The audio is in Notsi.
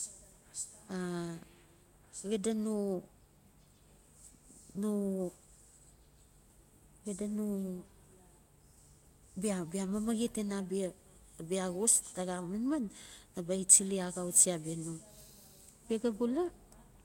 a xida no, no, xida no bia bia mamaxet ina abia xus ta xa manman abia ichilen axauchi abia no bia xa bula